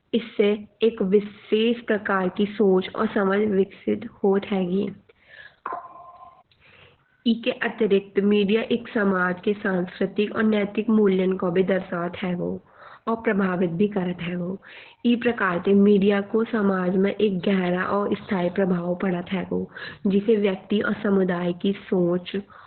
एसे एक विशेष प्रकार की सोच और समझ विकसित होत हेगी। एके अतिरिक्त मीडिया एक समाज के सांस्कृतिक और नैतिक मूल्यान को भी दर्शत हेगो। और प्रभावित भी करत हेगो। ई प्रकार ते मीडिया को समाज में एक गहरा और स्थायी प्रभाव पड़त हेगो। जिससे व्यक्ति और समुदाय की सोच